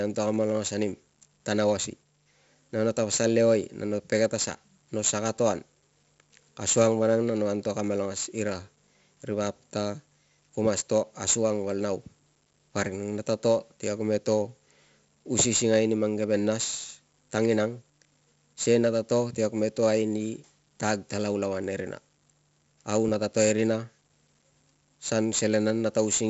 antok amalangas anim ta nau a si, na nata pasal leoi, na no pege ta sa, no saka to an asuang vanang na no antok amalangas ira ri vap ta ku mas to asuang val nau. Parik nang nata to tiak me to usiusingai ani mang keve nas tanginang, sikei nata to ti kag me toai ni takag ta laulauan e rina. Au nata to e rina, san selen an nata using